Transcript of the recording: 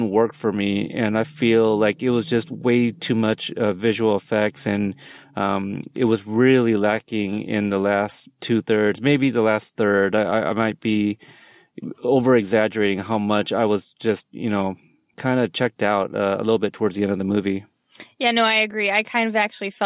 work for me and i feel like it was just way too much uh, visual effects and um, it was really lacking in the last two thirds maybe the last third i, I might be over exaggerating how much i was just you know kind of checked out uh, a little bit towards the end of the movie yeah, no, I agree. I kind of actually felt